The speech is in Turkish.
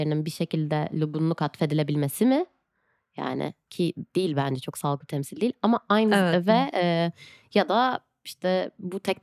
bir şekilde lübunluk atfedilebilmesi mi? Yani ki değil bence çok sağlıklı temsil değil ama aynı evet. ve e, ya da işte bu tek